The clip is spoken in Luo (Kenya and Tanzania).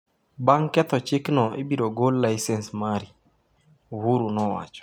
"Bar ma ketho chikno ibiro golo laisens maggi", Uhuru nowacho.